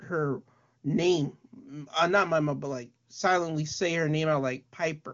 her name, uh, not mime out, but like silently say her name out, like Piper,